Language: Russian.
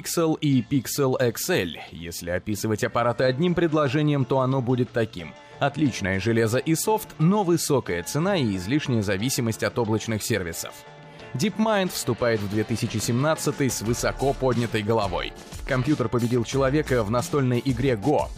Pixel и Pixel XL. Если описывать аппараты одним предложением, то оно будет таким – Отличное железо и софт, но высокая цена и излишняя зависимость от облачных сервисов. DeepMind вступает в 2017 с высоко поднятой головой. Компьютер победил человека в настольной игре Go,